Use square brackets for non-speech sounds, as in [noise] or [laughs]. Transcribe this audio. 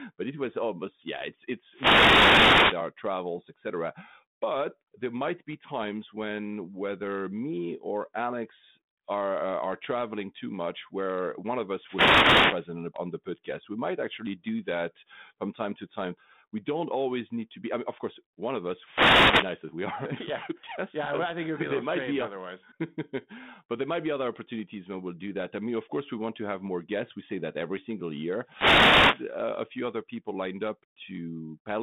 But it was almost, yeah, it's, it's, we cannot do it with our travels, etc. But there might be times when whether me or Alex are are traveling too much where one of us will not be present on the podcast we might actually do that from time to time we don't always need to be i mean of course one of us would be nice if we [laughs] are. [laughs] yeah, test, yeah. I think it would be might be otherwise. [laughs] but there might be other opportunities when we'll do that. I mean, of course, we want to have more guests. We say that every single year. But I had uh, a few other people lined up to